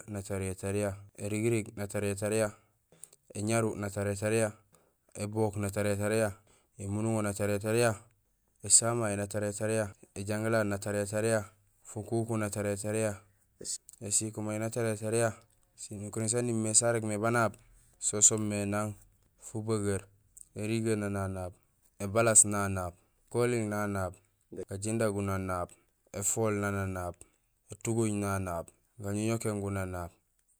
natariya tariya, irigirig natariya tariya, éñaru natariya tariya, ébook natariya tariya, émunduŋo natariya tariya, ésamay natariya tariya, éjangilaan natariya tariya, fukuku natariya tariya, ésiko may natariya tariya. Snukuréén saan imimé sa régmé banaab so soomé: nang fubageer, érigee nananaab, ébalaas nánaab, ékoling nánaab, gajinda gunanaab, éfool nananaab, étuguñ nánaab, gañoñokéén gunanaab,